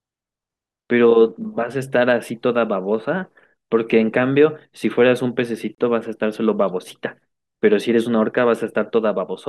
pero vas a estar así toda babosa, porque en cambio, si fueras un pececito vas a estar solo babosita, pero si eres una orca vas a estar toda babosota.